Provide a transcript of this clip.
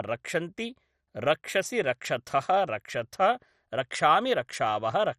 रक्षन्ति रक्षसि रक्षथः रक्षथ रक्षामि रक्षावः